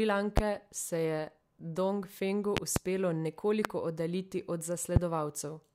Šrilanke se je Dongfengu uspelo nekoliko oddaljiti od zasledovalcev.